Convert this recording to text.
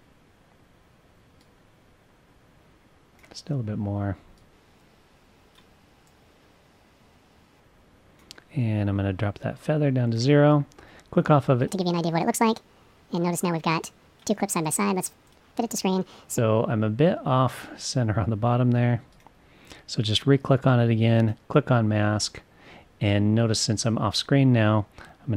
Still a bit more. And I'm going to drop that feather down to zero. Click off of it to give you an idea of what it looks like. And notice now we've got two clips side by side. Let's fit it to screen. So I'm a bit off center on the bottom there. So just re click on it again, click on mask, and notice since I'm off screen now, I'm going